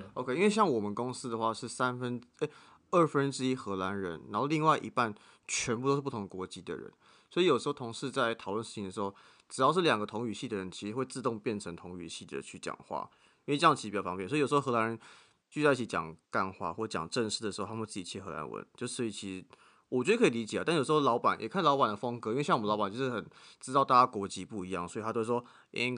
OK，因为像我们公司的话，是三分，哎，二分之一荷兰人，然后另外一半全部都是不同国籍的人。所以有时候同事在讨论事情的时候，只要是两个同语系的人，其实会自动变成同语系的去讲话，因为这样其实比较方便。所以有时候荷兰人聚在一起讲干话或讲正事的时候，他们会自己切荷兰文，就所以其实我觉得可以理解啊。但有时候老板也看老板的风格，因为像我们老板就是很知道大家国籍不一样，所以他都说